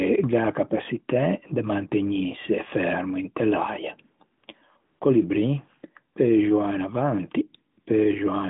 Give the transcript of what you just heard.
gh'é a capaçitæ de mantegnîse fermo inte l'äia. O colibrì o peu xeuâ in avanti, o peu xeuâ